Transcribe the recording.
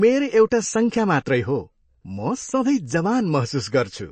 उमेर एउटा सङ्ख्या मात्रै हो। म सधैँ जवान महसुस गर्छु।